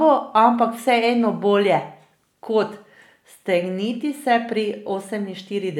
ampak vseeno bolje kot stegniti se pri oseminštiridesetih.